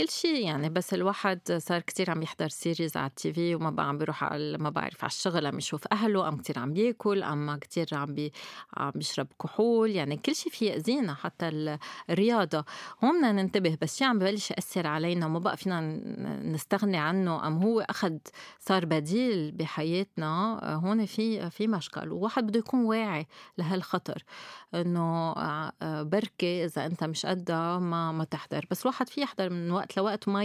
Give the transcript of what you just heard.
شيء يعني بس الواحد صار كثير عم يحضر سيريز على التي في وما بقى عم بيروح على ما بعرف على الشغل عم يشوف اهله ام كثير عم ياكل ام كثير عم بي عم بيشرب كحول يعني كل شيء في ياذينا حتى الرياضه هون بدنا ننتبه بس شيء عم ببلش ياثر علينا وما بقى فينا نستغني عنه ام هو اخذ صار بديل البديل بحياتنا آه، هون في آه، في مشكل وواحد بده يكون واعي لهالخطر انه آه، بركه اذا انت مش قد ما ما تحضر بس الواحد في يحضر من وقت لوقت ما